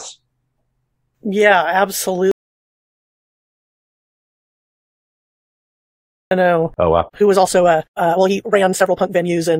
us. Yeah, absolutely. Sacramento. Oh, wow. Who was also a uh, well, he ran several punk venues, and